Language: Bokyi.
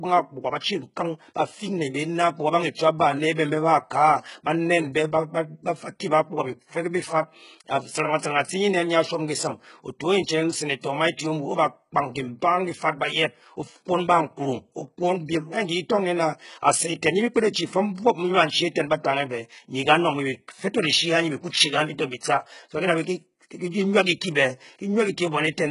oh sono te sinsom otu oche senator Matthew ofe ba yep ofeng ban npuheng okun bem a se etah mke bouchi teh oteng be be chi oshe ofle le byen letem be ana bon oshue ba thane bian